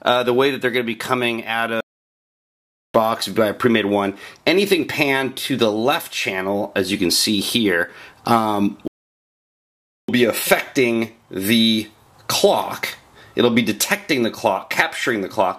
uh, the way that they're going to be coming out box by a pre-made one, anything panned to the left channel, as you can see here, um, be affecting the clock. It'll be detecting the clock, capturing the clock,